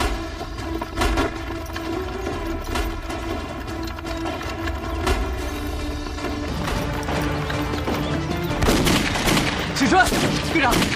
队长，